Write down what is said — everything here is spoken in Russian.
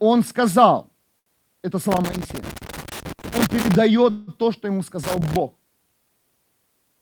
Он сказал, это слова Моисея, он передает то, что ему сказал Бог.